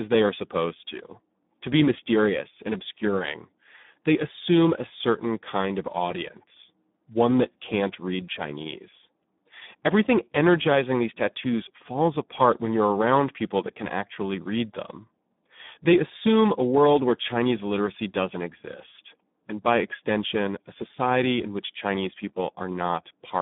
as they are supposed to, to be mysterious and obscuring, they assume a certain kind of audience, one that can't read Chinese. Everything energizing these tattoos falls apart when you're around people that can actually read them. They assume a world where Chinese literacy doesn't exist, and by extension, a society in which Chinese people are not part